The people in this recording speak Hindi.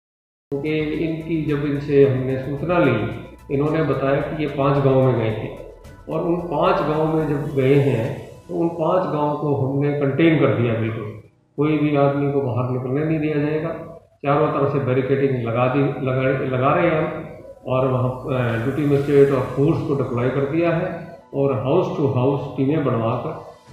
क्योंकि इनकी जब इनसे हमने सूचना ली इन्होंने बताया कि ये पांच गांव में गए थे और उन पांच गांव में जब गए हैं तो उन पांच गांव को हमने कंटेन कर दिया बिल्कुल कोई भी आदमी को बाहर निकलने नहीं दिया जाएगा चारों तरफ से बैरिकेडिंग लगा दी लगा लगा रहे हैं हम और वहाँ ड्यूटी मजिस्ट्रेट और फोर्स को डिप्लॉय कर दिया है और हाउस टू हाउस टीमें कर